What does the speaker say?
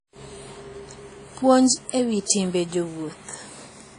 Puonj e Wi Timbe Jowuoth